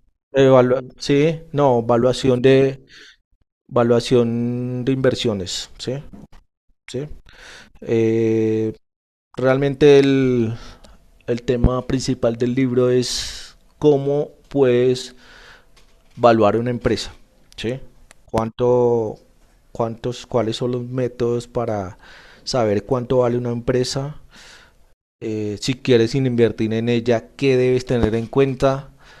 evalua- sí, no, evaluación de, Valuación de inversiones, ¿sí? ¿Sí? Eh, realmente el, el tema principal del libro es cómo puedes valuar una empresa, ¿sí? ¿Cuánto, cuántos, cuáles son los métodos para saber cuánto vale una empresa? Eh, si quieres invertir en ella, ¿qué debes tener en cuenta?